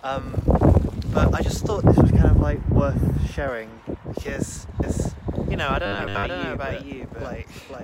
Um, but I just thought this was kind of like worth sharing because, you know, I don't know about you, but like,